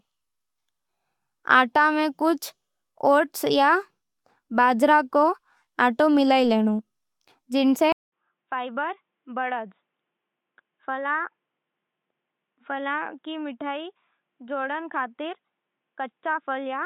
आटा में कुछ ओट्स या बाजरे को आटा मिलाव, जिणसें फाइबर बढ़े। फलां नी मिठास जोड़ण खातर, कच्चा फल या